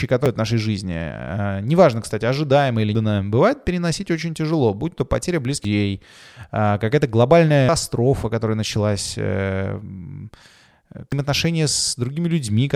которые в нашей жизни, э, неважно, кстати, ожидаемо или неожиданно, бывает переносить очень тяжело, будь то потеря близких людей, э, какая-то глобальная катастрофа, которая началась, э, взаимоотношения с другими людьми,